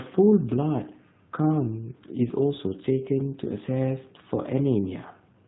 full blood count is also taken to assess for anaemia